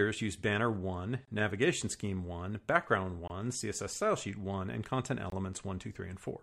use Banner 1, Navigation Scheme 1, Background 1, CSS Style Sheet 1, and Content Elements 1, 2, 3, and 4.